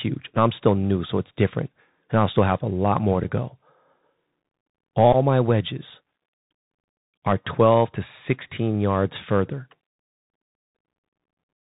huge. And I'm still new, so it's different. And I'll still have a lot more to go. All my wedges are 12 to 16 yards further.